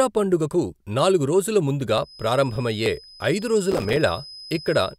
పండుగకు నాలుగు రోజుల ముందుగా ప్రారంభమయ్యే ఐదు రోజుల మేళా ఇక్కడ